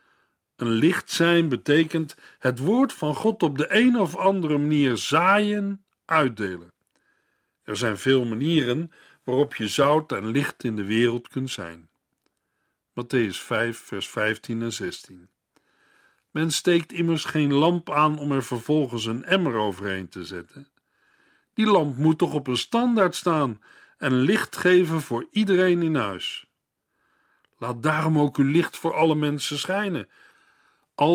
Een licht zijn betekent het woord van God op de een of andere manier zaaien, uitdelen. Er zijn veel manieren waarop je zout en licht in de wereld kunt zijn. Matthäus 5, vers 15 en 16. Men steekt immers geen lamp aan om er vervolgens een emmer overheen te zetten. Die lamp moet toch op een standaard staan en licht geven voor iedereen in huis. Laat daarom ook uw licht voor alle mensen schijnen. Als